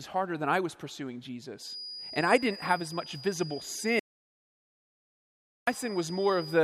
harder than I was pursuing Jesus, and I didn't have as much visible sin. my sin was more of the